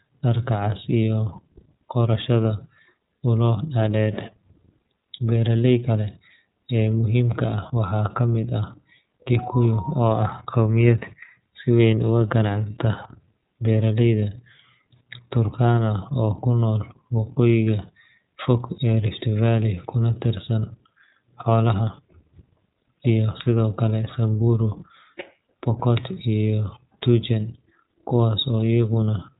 dharka cas iyo qorashada ulo dhaadheer. Beelaha kale ee muhiimka ah waxaa ka mid ah Kikuyu oo ah qowmiyad si weyn uga ganacsata beeralayda, Turkana oo ku nool waqooyiga fog ee Rift Valley kuna tiirsan xoolaha, iyo sidoo kale Samburu, Pokot, iyo Tugen kuwaas oo iyaguna.